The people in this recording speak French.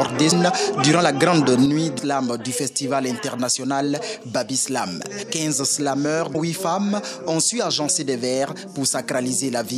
abordés scène durant la grande nuit du slam du festival international Babislam. 15 slameurs, dont 8 femmes, ont su agencer des vers pour sacraliser la vie